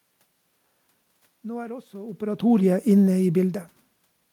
Nå er også Operatoriet inne i bildet.